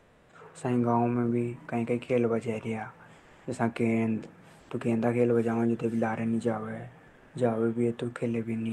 गांव में भी खेलबा जार्या। जसा गेंद खेलबा भी जावे जे लार नी जावे। जावे भी है तो खेले